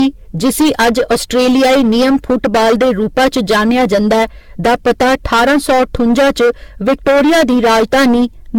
जिसी अज्ज आस्ट्रेलियाई नियम फुटबाल दे रूपा च जानेआ जंदा ऐ, दा पता ठारां सौ ठुंजा च विक्टोरिया दी राजधानी